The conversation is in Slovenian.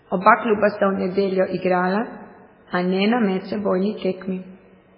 Oba kluba sta v nedeljo igrala, a ne na medsebojni tekmi.